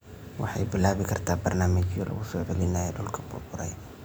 Waxay bilaabi kartaa barnaamijyo lagu soo celinayo dhulka burburay.